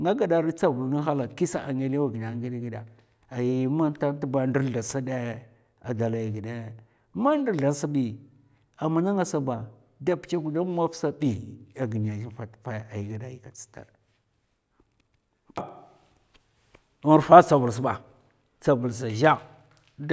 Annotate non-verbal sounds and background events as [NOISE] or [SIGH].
Nga ngada rai tsavuln nhalakisa nga lèwa gina nga ghèdè gada ay ma ntanat ba a ndrzla sa'dè man ndrzla sbi, amana ngasa ba da ptchukda mu maf sabi a gina zaf tpa a gada ginè [NOISE] nrufa tsavul sba, tsavulsa zha dai